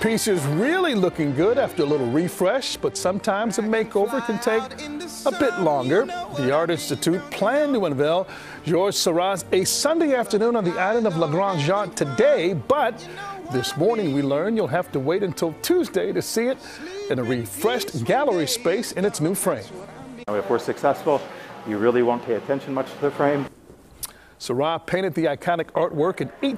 is really looking good after a little refresh, but sometimes a makeover can take a bit longer. The Art Institute planned to unveil Georges Seurat's A Sunday Afternoon on the island of La Grande Jatte today, but this morning we learned you'll have to wait until Tuesday to see it in a refreshed gallery space in its new frame. If we're successful, you really won't pay attention much to the frame. Seurat painted the iconic artwork in